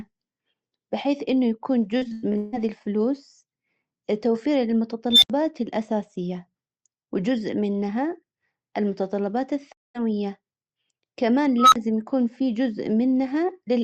بحيث انه يكون جزء من هذي الفلوس توفير للمتطلبات الاساسية وجزء منها المتطلبات الثانوية كمان لازم يكون في جزء منها